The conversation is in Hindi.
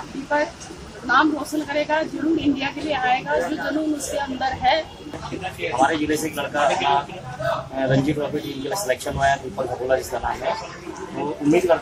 दीपक नाम रोशन करेगा जरूर इंडिया के लिए आएगा जो जुनून उसके अंदर है हमारे जिले से एक लड़का रणजी ट्रॉफी टीम के लिए सिलेक्शन हुआ है दीपक भगोला जिसका नाम है वो तो उम्मीद करता